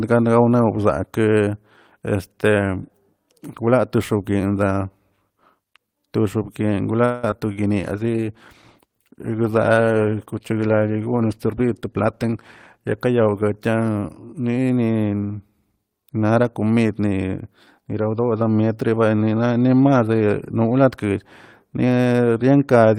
gawna bzake este wlatoxoguenlaa to xobglen wla togueniazin gda gucheglagui gone serbid to platen lakayaw chenga ninin nara komid ni- nirawda dodamiet buenni na nimazə wlatgued nie diendka